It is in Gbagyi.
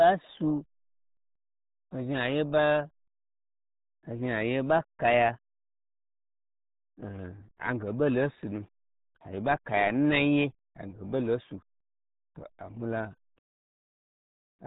nsu hozhni ha yuɓa, hozhni hayeɓa kaya agna ho ɓei lonsunu haye ɓa kaya n nai ye agna hobeilo nsu to amwula